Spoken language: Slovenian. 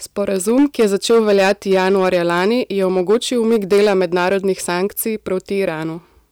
Sporazum, ki je začel veljati januarja lani, je omogočil umik dela mednarodnih sankcij proti Iranu.